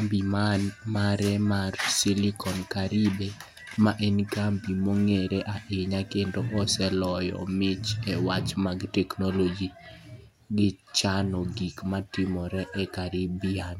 kambi mare mar SiliconCaribe, ma en kambi mong'ere ahinya kendo oseloyo mich e weche mag teknoloji, gi chano gik matimore e Caribbean,